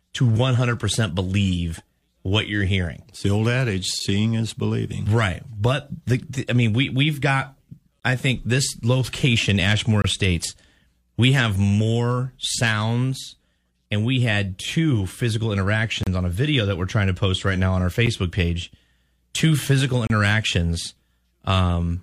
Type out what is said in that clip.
to 100 percent believe what you're hearing. It's the old adage: seeing is believing. Right, but the, the I mean, we we've got. I think this location, Ashmore Estates, we have more sounds and we had two physical interactions on a video that we're trying to post right now on our Facebook page. Two physical interactions, um,